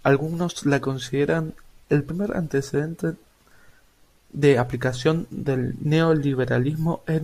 Algunos la consideran el primer antecedente de aplicación del neoliberalismo en